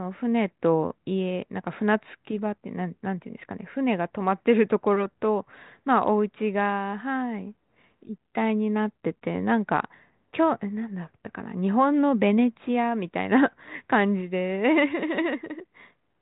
の、船と家、なんか船着き場って、なん、なんていうんですかね、船が止まってるところと、まあ、お家が、はい、一体になってて、なんか、今日、えなんだったかな、日本のベネチアみたいな 感じで